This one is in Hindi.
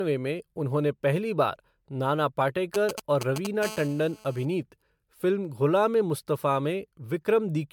में, उन्होंने पहली बार नाना पाटेकर और रवीना टंडन अभिनीत फ़िल्म ग़ुलाम ए मुस्तफ़ा में विक्रम दीक्षित